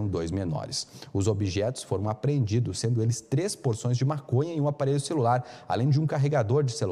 dois menores. Os objetos foram apreendidos, sendo eles três porções de maconha e um aparelho celular, além de um carregador de